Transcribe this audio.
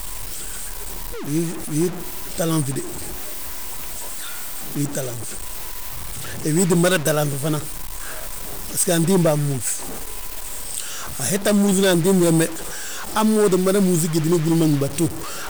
Wii ttalanŧ de, wii ttalanŧ, we wii tti mada talanŧi fana, basgo antimbaa múŧ a jetan múŧina antimbi wembe, hamma uu ttim mada gitini gwili ma gdúbatu,